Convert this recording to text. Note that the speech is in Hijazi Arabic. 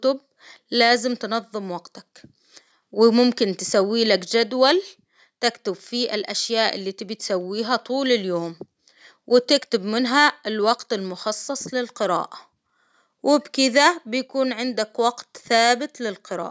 لازم تنظم وقتك، وممكن تسوي لك جدول تكتب فيه الأشياء اللي تبي تسويها طول اليوم، وتكتب منها الوقت المخصص للقراءة، وبكذا بيكون عندك وقت ثابت للقراءة